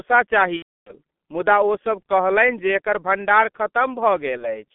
चाहैत मुदा ओसभ कहलनि जे एकर भण्डार खतम भऽ गेल अछि।